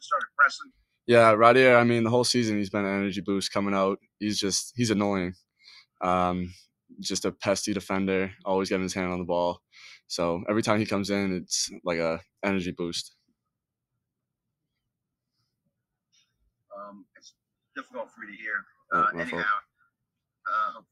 started pressing. Yeah, Radier. I mean, the whole season he's been an energy boost coming out. He's just he's annoying. Um, just a pesky defender, always getting his hand on the ball. So every time he comes in, it's like a energy boost. Um, it's difficult for me to hear. Uh, oh, anyhow, uh, hopefully